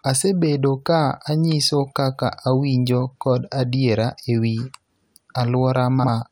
asebedo ka anyiso kaka awinjo kod adiera e wi alwora ma